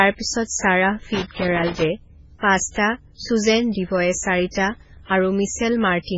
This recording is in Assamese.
তাৰ পিছত চাৰাহ ফিটগেৰাল্ডে পাঁচটা, চুজেন ডিভয়ে চাৰিটা আৰু মিচেল মাৰ্টিনে